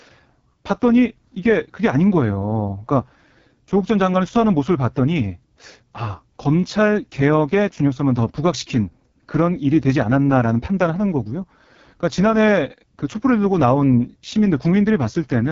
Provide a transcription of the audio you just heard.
봤더니 이게 그게 아닌 거예요. 그러니까 조국 전 장관을 수사하는 모습을 봤더니 아 검찰 개혁의 중요성만더 부각시킨 그런 일이 되지 않았나라는 판단을 하는 거고요. 그러니까 지난해 그 촛불을 두고 나온 시민들, 국민들이 봤을 때는